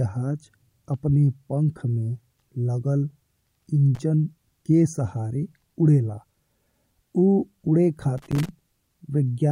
जहाज अपने पंख में लागल इंजन के सहारे उड़े ला, ऊ उड़े खातिर